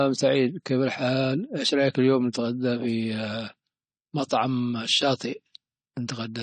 سعيد! كيف الحال؟ ايش رايك اليوم نتغدى في مطعم الشاطئ؟ نتغدى